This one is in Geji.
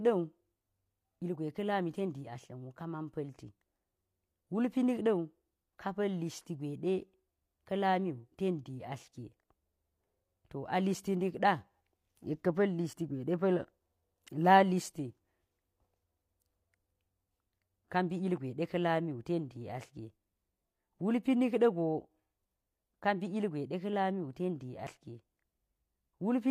da̱we ilgwe ka lami ten di atlgo ka man pa̱lti. Wulpi nik ɗa̱wu ka pa̱l lishi gwe de ta̱ mik ɗa̱wu ten di atlge, to a lishti nik ɗa̱ yek ka̱ pa̱l lisliti gwede pel, la lishti ka mbi ilgwe de ka̱ lamiwu ta diatlge wulpi nik ɗa̱go ka mai ilgwe de ka lami den di atige wulpa